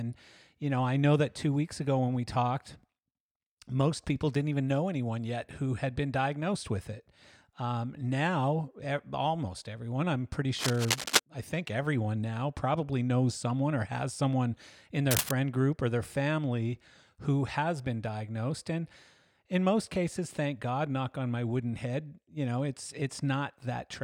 And, you know, I know that two weeks ago when we talked, most people didn't even know anyone yet who had been diagnosed with it. Um, now, almost everyone, I'm pretty sure, I think everyone now probably knows someone or has someone in their friend group or their family who has been diagnosed. And in most cases, thank God, knock on my wooden head, you know, it's it's not that